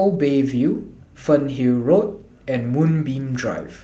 Bay View Fernhill Road and Moonbeam Drive